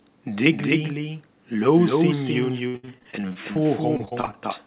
Dick Lee Loh Sin Yun and Foo Hong Tatt